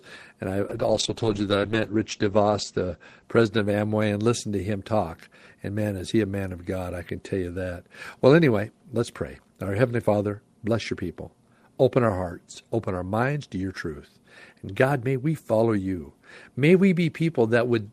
And I also told you that I met Rich DeVos, the president of Amway, and listened to him talk. And man, is he a man of God, I can tell you that. Well, anyway, let's pray. Our Heavenly Father, bless your people. Open our hearts, open our minds to your truth. And God, may we follow you. May we be people that would